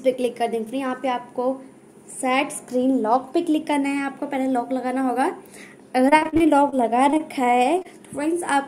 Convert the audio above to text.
पर क्लिक कर देंगे फिर यहाँ पे आपको सेट स्क्रीन लॉक पे क्लिक करना है आपको पहले लॉक लगाना होगा अगर आपने लॉक लगा रखा है तो फ्रेंड्स